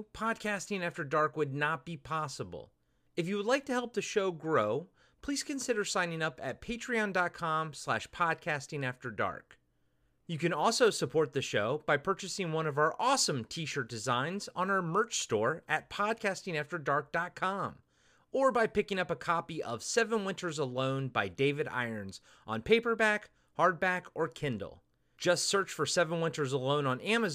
podcasting after dark would not be possible. If you would like to help the show grow, please consider signing up at patreon.com slash podcasting after dark. You can also support the show by purchasing one of our awesome t shirt designs on our merch store at podcastingafterdark.com or by picking up a copy of Seven Winters Alone by David Irons on paperback, hardback, or Kindle. Just search for Seven Winters Alone on